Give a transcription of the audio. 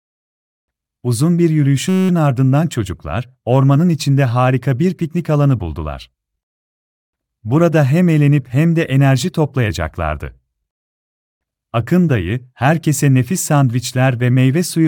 Uzun bir yürüyüşün ardından çocuklar, ormanın içinde harika bir piknik alanı buldular. Burada hem eğlenip hem de enerji toplayacaklardı. Akın dayı, herkese nefis sandviçler ve meyve suyu